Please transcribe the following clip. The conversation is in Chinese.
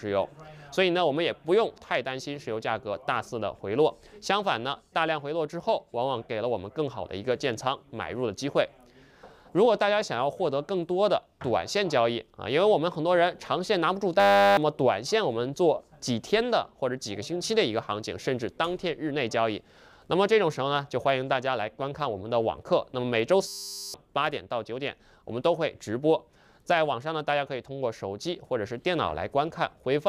油，所以呢，我们也不用太担心石油价格大肆的回落。相反呢，大量回落之后，往往给了我们更好的一个建仓买入的机会。如果大家想要获得更多的短线交易啊，因为我们很多人长线拿不住单，么短线我们做几天的或者几个星期的一个行情，甚至当天日内交易。那么这种时候呢，就欢迎大家来观看我们的网课。那么每周四八点到九点，我们都会直播。在网上呢，大家可以通过手机或者是电脑来观看回放